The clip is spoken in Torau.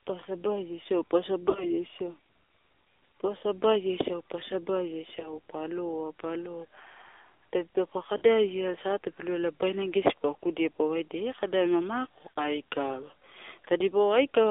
pa sabaia isau, pa sabaia isau, pa sabaia isgu, sabaia isau, pa aloa, pa aloa taupa kadaia satapeloua babaina gesi pa okudia pa waidia ekadaia ma mako aikawa. Tadipauwa ikawa